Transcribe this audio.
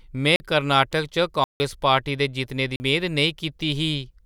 में कर्नाटक च Congress party दे जित्तने दी मेद नेईं कीती ही।